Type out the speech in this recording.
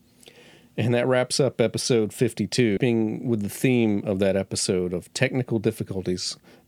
And that wraps up episode 52. keeping with the theme of that episode of technical difficulties